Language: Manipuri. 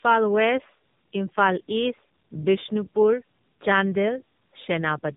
Imphal west, Imphal east, Bishnupur, Chandel, Senapati.